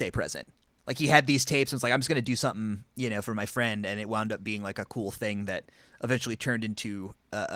present. Like he had these tapes and was like, I'm just gonna do something, you know, for my friend, and it wound up being like a cool thing that eventually turned into a,